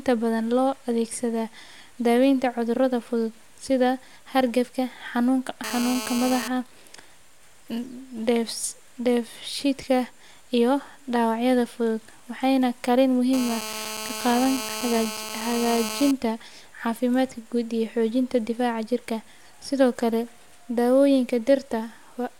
inta badan loo adeegsadaa daweynta cudurada fudud sida hargabka, xanuunka madax, dheefshiidka, iyo dhaawacyada fudud, waxayna kaalin muhiim ah ka qaadataa hagaajinta caafimaadka guud iyo xoojinta difaaca jirka. Sidoo kale, daawooyinka dhirta